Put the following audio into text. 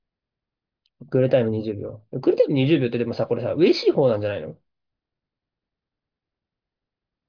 クールタイム20秒。クールタイム20秒ってでもさ、これさ、嬉しい方なんじゃないの